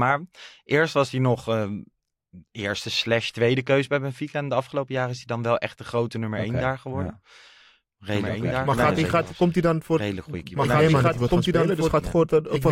Maar eerst was hij nog ehm, eerste slash tweede keus bij Benfica. En de afgelopen jaren is hij dan wel echt de grote nummer 1 daar geworden. Redelijk goede keeper. Maar gaat hij, gaat, komt hij dan voor... Ik neem aan dat hij wat gaan spelen. Dus gaat Gorter, of